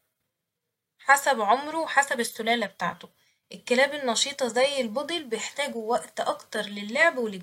حسب عمره وحسب السلالة بتاعته ، الكلاب النشيطة زي البودل بيحتاجو وقت أكتر للعب وللجري